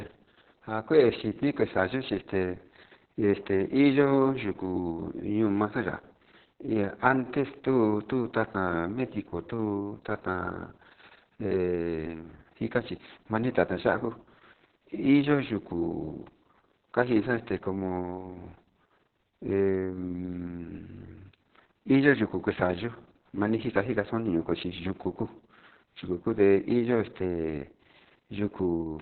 njakue xhini kixayu este, este iyo yuku uu ion xaya iin antes tu tuu tata kiko tuu tadna he njikachi mani ta'na xhiako iyo'o yuku kaxina este como hen iya yuku kuexa'a njeyo manika nika kexa xhi yuku yuku kude hi yo este yuku